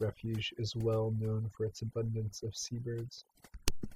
Refuge is well known for its abundance of seabirds.